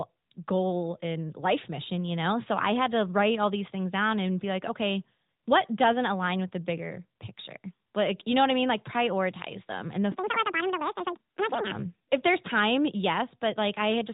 goal and life mission, you know? So I had to write all these things down and be like, okay, what doesn't align with the bigger picture? Like, you know what I mean? Like prioritize them. And the things that were at the bottom of the list, I was like, I'm not doing them if there's time, yes, but like I just